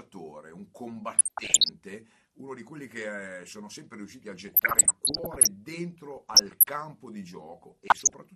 calciatore, un combattente, uno di quelli che eh, sono sempre riusciti a gettare il cuore dentro al campo di gioco e soprattutto